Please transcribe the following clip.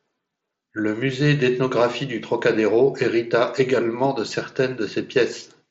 Le musée d’ethnographie du Trocadéro hérita également de certaines de ses pièces.